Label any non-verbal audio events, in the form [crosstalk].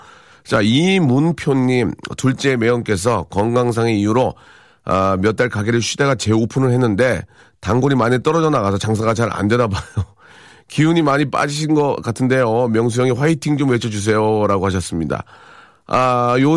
자, 이문표님, 둘째 매형께서 건강상의 이유로 아, 몇달 가게를 쉬다가 재오픈을 했는데 단골이 많이 떨어져 나가서 장사가 잘 안 되나 봐요. [laughs] 기운이 많이 빠지신 것 같은데요. 명수 형이 화이팅 좀 외쳐주세요. 라고 하셨습니다. 아,